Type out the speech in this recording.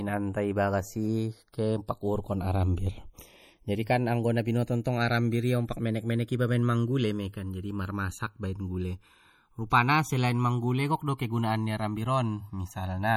inanta i bagas i ke pakuhurkon arambir jadi kan anggo na binoto arambir i ompak menek menek iba baen manggule mei kan marmasak baen gule, rupana selain manggule gok do kegunaan ni arambir on misalna